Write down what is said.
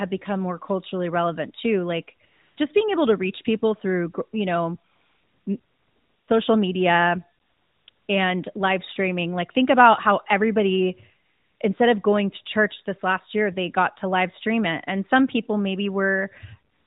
have become more culturally relevant too, like just being able to reach people through, you know, social media and live streaming. Like, think about how everybody instead of going to church this last year, they got to live stream it. And some people maybe were